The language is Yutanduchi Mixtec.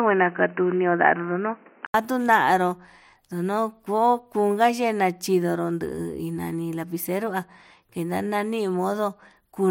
njuina katiu ndunaru ñono'o atuuanru ndono koyunai, yenanchindoro nduu inani lapicero ha kina ninani nimodo